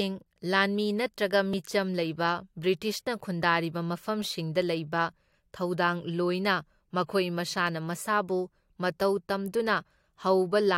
ꯂꯥꯟꯃꯤ ꯅꯠꯇ꯭ꯔꯒ ꯃꯤꯆꯝ ꯂꯩꯕ ꯕ꯭ꯔꯤꯇꯤꯁꯅ ꯈꯨꯟꯗꯥꯔꯤꯕ ꯃꯐꯝꯁꯤꯡꯗ ꯂꯩꯕ ꯊꯧꯗꯥꯡꯂꯣꯏꯅ ꯃꯈꯣꯏ ꯃꯁꯥꯅ ꯃꯁꯥꯕꯨ ꯃꯇꯧꯇꯝꯗꯨꯅ ꯍꯧꯕ